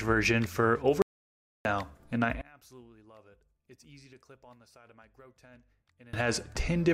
version for over now, and I absolutely love it. It's easy to clip on the side of my grow tent and it has 10